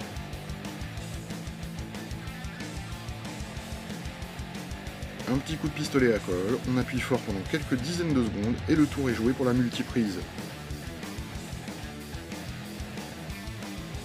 un petit coup de pistolet à colle, on appuie fort pendant quelques dizaines de secondes et le tour est joué pour la multiprise.